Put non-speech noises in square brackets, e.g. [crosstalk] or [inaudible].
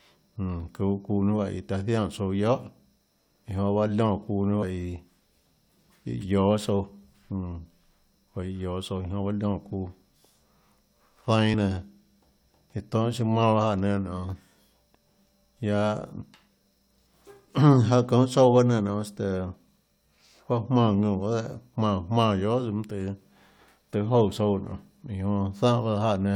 Jmm çuhå çuuã ninê juáhã taã zianè tsouã guiohà iã jonã baâ liónã çuuã ninâ juáhã iã guioå baâ tsouã juáhã iã guioå baâ tsouã iã jonã baâ liónã çuuã zianâ nenã iâ tonhâ siâ manâ bahâ jáhã nénâ nonê guiaâ jáh [noise] çounhå tsouã bahâ nénâ nonê este juáhà jmánã ðnúnã guiohà dehâ jmánãjmánã guiohà tsøã mønâ tøhê joúã tsouã nonê iã jonã záhå bahâ jáhã nénâ nonê ziaã mønâ tøâ joúã jmánhå çounã ronà minhà iã jonã naønå tsøã guiohà nonê naønå naønå ðnúnã mønâ